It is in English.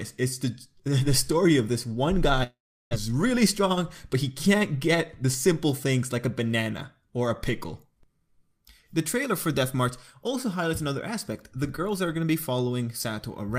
It's the the story of this one guy really strong, but he can't get the simple things like a banana or a pickle. The trailer for Death March also highlights another aspect. The girls are going to be following Sato around.